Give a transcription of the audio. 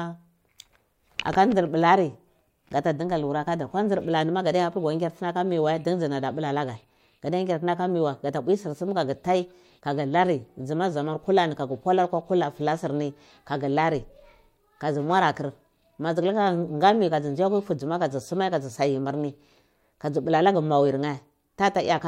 aka ndir bulari dar da dinga lura akadza ko dun blari dara nyar tini aka mi wa dun dzidzana blani ala ghe gadiya nyor tini akami wai gata nyor gata bwisur sumo aga tai kaghi lori dzi kuma zamar kulari agu kula flask kir ni ka gi lari ka dzi mwarakir ma dzu luka ngo mi dzu ma ka dzi nzi akwi fueh kah dzi suma kadzi sa yimir ni ka dzi bla lagir mawirnheh tatayakami